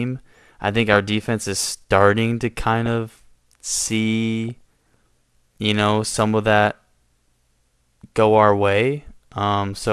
I think our defense is starting to kind of see, you know, some of that go our way. Um,